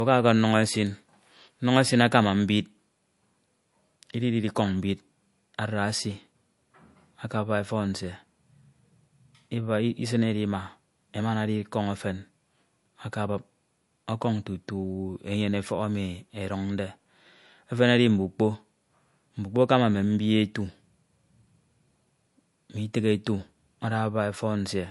aka ke nduñ esin nduñ esin akama mbid, ididikọñ mbi akabup etọk nsie, isin oro ima, emana edikọñ efen akabup ọkọñ tutu enyene efọk emi eduñde. Eten edi mbukpo, mbukpo akama mme mbi etu, mme itihe etu ada abup efọk nsie